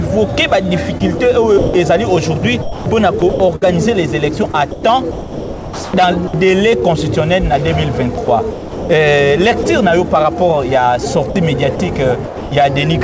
aévoke badifficulté oyo euh, ezali aujourd'hui mpona koorganiser les élections à temps dans délai constitutionnel na 2023 euh, lecture na yo par rapport ya sortie médiatique euh, ya denis